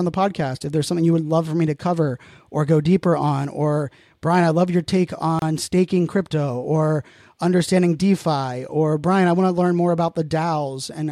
on the podcast, if there's something you would love for me to cover or go deeper on, or Brian, I love your take on staking crypto or understanding DeFi, or Brian, I want to learn more about the DAOs and,